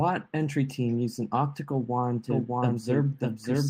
S.W.A.T. entry team used an optical wand to observe the proceedings